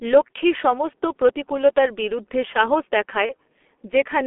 লক্ষ্মী সমস্ত প্রতিকূলতার বিরুদ্ধে সাহস দেখায় যেখানে